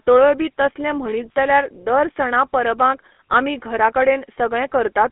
पातोळ्यो बी तसलें म्हणीत जाल्यार दर सणां परबांक आमी घरा कडेन सगळें करतातूच.